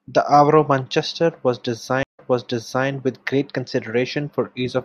The Avro Manchester was designed with great consideration for ease of